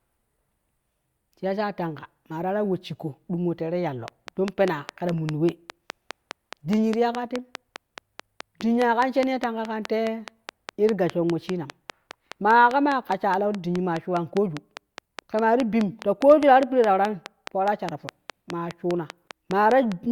shiyasa tanga maa tara we shigko dunga teerei yallo, don penaa keta mwini we, dinyi ti ya katem dinyi kan shen ye tanga kante ye ti gasshon weshinam, maa kaama kassha alau ti dinyi ma shuwa in kooju, maƙa maa ti bim ta kooju har piree ta warani tara sha ta fok, maa shuuna maa taju